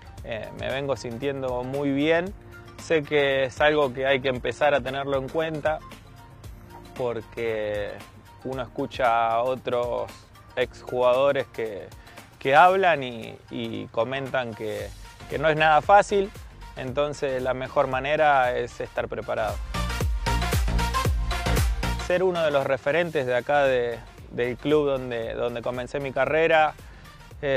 eh, me vengo sintiendo muy bien. Sé que es algo que hay que empezar a tenerlo en cuenta porque uno escucha a otros exjugadores que, que hablan y, comentan que, que no es nada fácil, entonces la mejor manera es estar preparado. Ser uno de los referentes de acá del club donde, donde comencé mi carrera es